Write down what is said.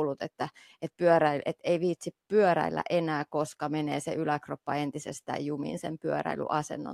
kuullut, että, että, pyöräily, että ei viitsi pyöräillä enää, koska menee se yläkroppa entisestään jumiin sen pyöräilyasennon